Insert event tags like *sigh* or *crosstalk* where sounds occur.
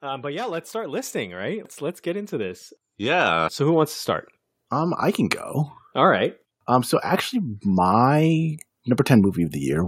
*laughs* um, but yeah, let's start listing, right? Let's, let's get into this. Yeah. So who wants to start? Um, I can go. All right. Um, so actually, my number ten movie of the year